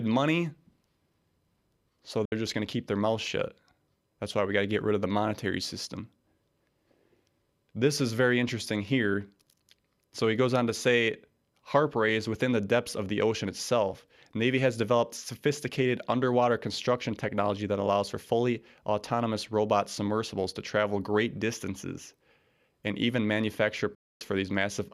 money, so they're just going to keep their mouth shut. That's why we got to get rid of the monetary system. This is very interesting here. So he goes on to say HAARP rays within the depths of the ocean itself. Navy has developed sophisticated underwater construction technology that allows for fully autonomous robot submersibles to travel great distances and even manufacture for these massive